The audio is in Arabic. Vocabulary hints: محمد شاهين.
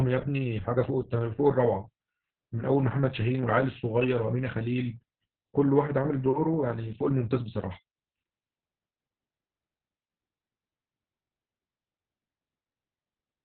يا ابني حاجه فوق الت- فوق الروعه من اول محمد شاهين والعيل الصغير وامينه خليل كل واحد عامل دوره يعني فوق الممتاز بصراحه